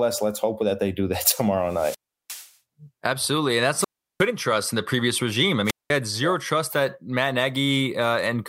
bless, let's hope that they do that tomorrow Absolutely. And that's couldn't trust in the previous regime. I had zero trust that Matt Nagy uh, and